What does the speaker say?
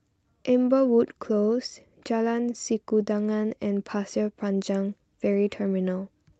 Amberwood Close Jalan Sikudangan and Pasir Panjang Ferry Terminal